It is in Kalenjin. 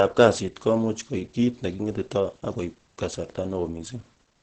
kasit komuuch koik kit neking'etitoot ak koib kasarta neo missing.